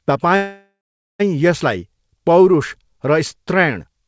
तपाईँ यसलाई पौरुष र स्त्रैण